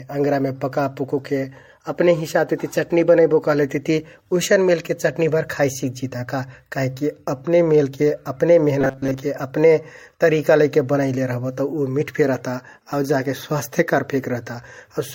अँगरामे पकाके पुकुके अपने हिंसाबतिति चट्नि बनैबो कहलेतिति उइसन मेलके चट्निभर खाइसिकजिता का । काहिककि अपने मेलके, अपने मेहनत लैके, अपने तरिका लैके बनाइले रहबो तौ उ मिठ फे रहता आउ जाके स्वास्थ्यकर फेक रहता । आउ